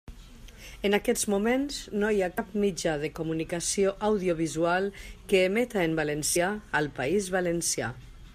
En aquests moments, no hi ha cap mitjà de comunicació audiovisual que emeta en valencià al País Valencià.